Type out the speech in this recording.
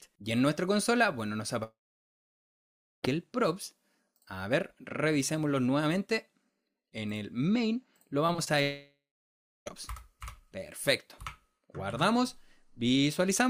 Y en nuestra consola, bueno, nos aparece el props, a ver, revisémoslo nuevamente, en el main lo vamos a props. Perfecto. Guardamos, visualizamos